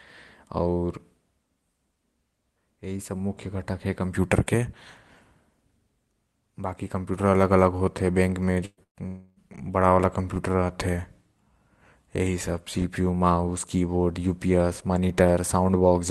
हैं। बाकी कंप्यूटर अलग अलग प्रकार के भी आ गाइस है